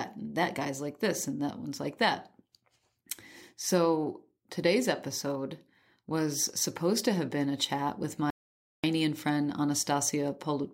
and that guy's like this and that one's like that. So today's episode was supposed to have been a chat with my Ukrainian friend Anastasia